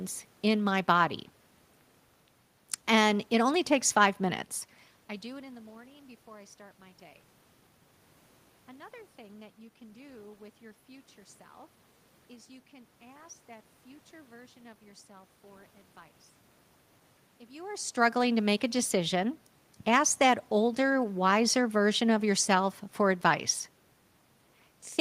in my body. And it only takes five minutes. I do it in the morning before I start my day. Another thing that you can do with your future self is you can ask that future version of yourself for advice. If you are struggling to make a decision, ask that older, wiser version of yourself for advice.